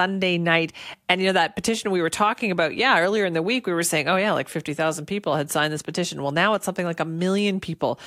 Sunday night. And, you know, that petition we were talking about, yeah, earlier in the week, we were saying, oh, yeah, like 50,000 people had signed this petition. Well, now it's something like a million people